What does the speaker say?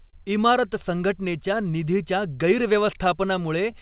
इमारत संघटनेच्या निधीच्या गैरव्यवस्थापनामुळे